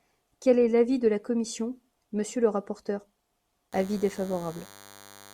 Quel est l’avis de la commission, monsieur le rapporteur ? Avis défavorable.